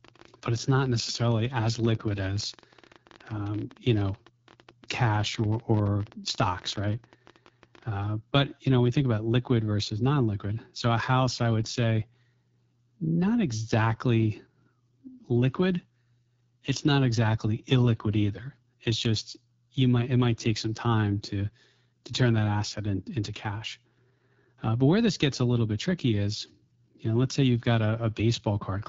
but it's not necessarily as liquid as, um, you know, cash or, or stocks, right? Uh, but, you know, we think about liquid versus non liquid. So a house, I would say, not exactly liquid. It's not exactly illiquid either. It's just you might it might take some time to to turn that asset in, into cash. Uh, but where this gets a little bit tricky is, you know, let's say you've got a, a baseball card